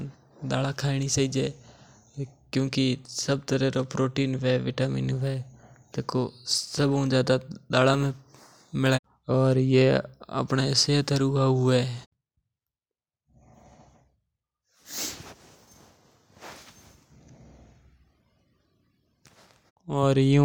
र पाछे खावनी चाहिजे और दाल अपने शरीर